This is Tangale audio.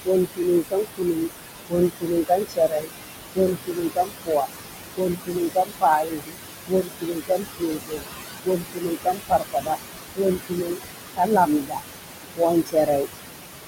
wọn kụnụn ka kụnụn. wọn kụnụn ka sẹrẹị. wọn kụnụn ka pụwa. wọn kụnụn ka payịndi. wọn kụnun ka pẹlọụ. wọn kụnụn ka parpaɗa. wọn kụnụn ka lamɗawọn Sẹrẹị.